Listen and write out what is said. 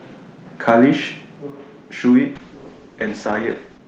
Khalish Shuib and Syed